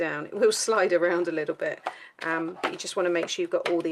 down. It will slide around a little bit, um, but you just want to make sure you've got all the